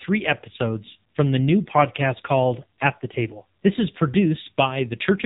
three episodes from the new podcast called At the Table. This is produced by The Church